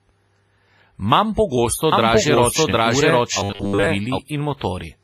Manj pogosto dražje ročne ure, avtomobili in motorji.